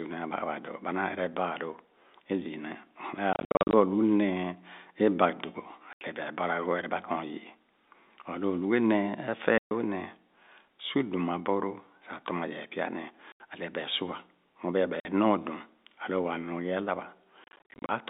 nee ba aẁa do͂ ba ǹàa ere băă lõõ e'zii néé, unle lõ a'lu ne͂e͂ bag-dogò a'le ba băă'ra lõõ ɛrɛba ke͂n o'yii. But lõ o'lu ghe néé, efẽẽlóó néé, su dum a'bɔlõõ tɔma yɛɛ pya néé, a'le ba su'a nyorbẽẽ ba nɔ o'dum, ã'lõ waa nɔ na ghe alãbà, bi gbaa lɔ͠ɔn